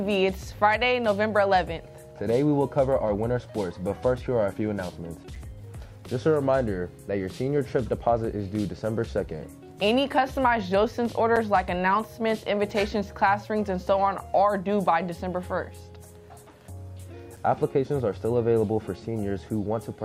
It's Friday, November 11th. Today we will cover our winter sports, but first here are a few announcements. Just a reminder that your senior trip deposit is due December 2nd. Any customized Jostens orders like announcements, invitations, class rings, and so on are due by December 1st. Applications are still available for seniors who want to